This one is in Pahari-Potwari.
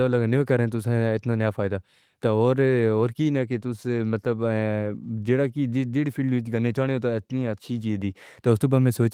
لگانا کریں تو سے اتنا فائدہ تو اور اور کے نہ کہ بے جدید فل وچ کرنے چاہیے تو اتنی اچھی چیزیں تھے۔ اس تو میں